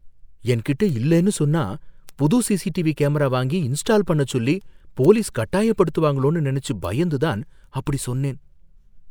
என்கிட்ட இல்லன்னு சொன்னா புது சிசிடிவி கேமரா வாங்கி இன்ஸ்டால் பண்ணச் சொல்லி போலீஸ் கட்டாயப்படுத்துவாங்களோன்னு நினைச்சு பயந்துதான் அப்படி சொன்னேன்